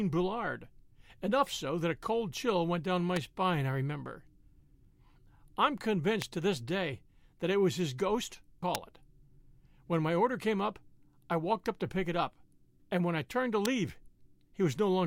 Bullard, enough so that a cold chill went down my spine, I remember. I'm convinced to this day that it was his ghost call it. When my order came up, I walked up to pick it up, and when I turned to leave, he was no longer